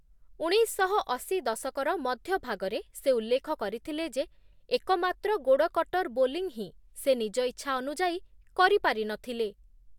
ଉଣେଇଶଶହ ଅଶୀ ଦଶକର ମଧ୍ୟଭାଗରେ ସେ ଉଲ୍ଲେଖ କରିଥିଲେ ଯେ, ଏକମାତ୍ର ଗୋଡ଼ କଟର୍‌ ବୋଲିଂ ହିଁ, ସେ ନିଜ ଇଚ୍ଛାନୁଯାୟୀ କରିପାରିନଥିଲେ ।